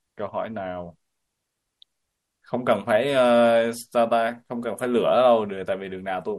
câu hỏi nào không cần phải ờ, sao ta không cần phải lửa đâu được tại vì đường nào tôi